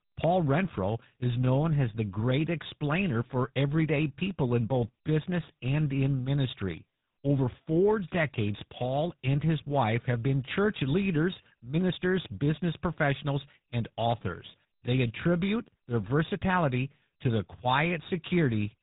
Paul Renfroe is known as the great explainer for everyday people in both business and in ministry. Over four decades, Paul and his wife have been church leaders, ministers, business professionals, and authors. They attribute their versatility to the quiet security